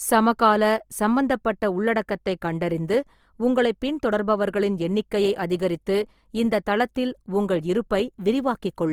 சமகால, சம்பந்தப்பட்ட உள்ளடக்கத்தைக் கண்டறிந்து, உங்களைப் பின்தொடர்பவர்களின் எண்ணிக்கையை அதிகரித்து இந்தத் தளத்தில் உங்கள் இருப்பை விரிவாக்கிக்